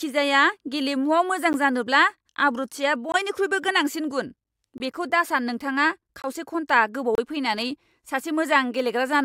जायखिजाया गेलेमुआव मोजां जानोब्ला आब्रुथिआ बइनिख्रुइबो गोनांसिन गुन! बेखौ दासान नोंथाङा खावसे घन्टा गोबावै फैनानै सासे मोजां गेलेग्रा जानो